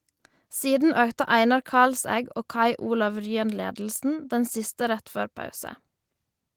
Siden økte Einar Kalsæg og Kai Olav Ryen ledelsen, den siste rett før pause.